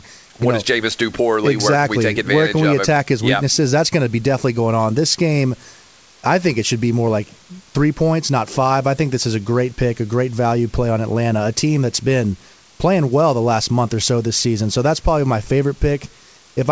"What know, does Jameis do poorly? Exactly. Where can we take advantage Where can we attack him? his weaknesses?" Yep. That's going to be definitely going on. This game, I think it should be more like three points, not five. I think this is a great pick, a great value play on Atlanta, a team that's been – playing well the last month or so this season. So that's probably my favorite pick. If